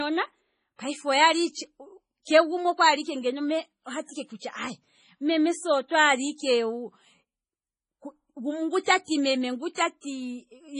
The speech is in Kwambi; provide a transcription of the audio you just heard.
payife oyaalaike, keshe gumwe ohati ike oh aaye, meme se otwaala ike, gumwe ngu tati meme ngu tati,